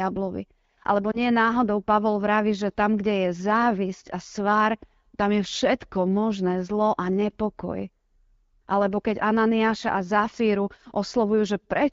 diablovi. Alebo nie náhodou Pavol vraví, že tam, kde je závisť a svár, tam je všetko možné zlo a nepokoj. Alebo keď Ananiáša a Zafíru oslovujú, že prečo